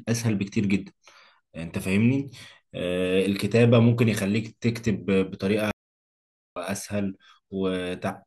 اسهل بكتير جدا انت فاهمني آه، الكتابه ممكن يخليك تكتب بطريقه واسهل